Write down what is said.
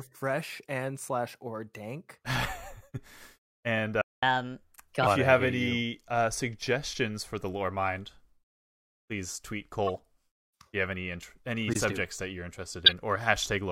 fresh and slash or dank. and um, God, if you I have any you. Uh, suggestions for the lore mind, please tweet Cole. If you have any int- any please subjects do. that you're interested in, or hashtag lore